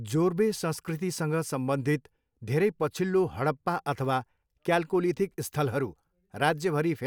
जोर्वे संस्कृतिसँग सम्बन्धित धेरै पछिल्लो हडप्पा अथवा क्याल्कोलिथिक स्थलहरू राज्यभरि